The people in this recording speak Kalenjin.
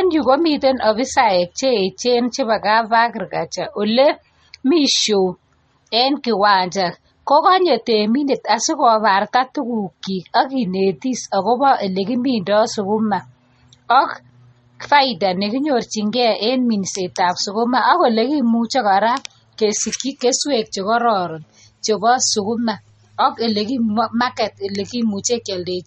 yun komiten ofisaek che echen chebo kap Agriculture ole mi show eng kiwanja ko kanyo temindet asi kobarta tukuknyi ak kinetis akobo ole kimindoi sukuma ak faida ne kinyorjingei eng minsetab sukuma ak ole kimuchi kora kesikji keswek che kororon chebo sukuma ak ole market ole kimuchi kealdeji